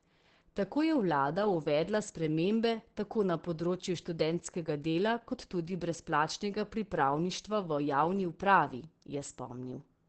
Tako je vlada uvedla spremembe tako na področju študentskega dela kot tudi brezplačnega pripravništva v javni upravi, je spomnil.